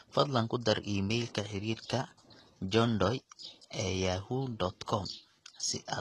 fadlan ku dar iimaylka xiriirka johndoe ee yahoo dot com si aad